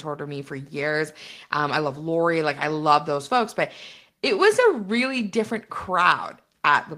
to me for years. Um, I love Lori. Like, I love those folks. But it was a really different crowd at the